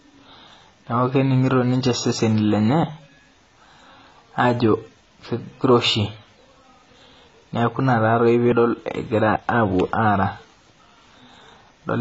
Neeku kening'ito ninche iseseni lenye, aajo kiroshi. Neeku ina tatoi pidol egira apuo ara.